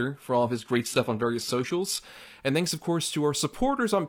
for all of his great stuff on various socials. And thanks, of course, to our supporters on